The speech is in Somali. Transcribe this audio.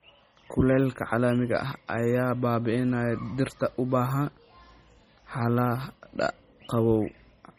Kulaylka caalamiga ah ayaa baabi'inaya dhirta u baahan xaaladaha qabow.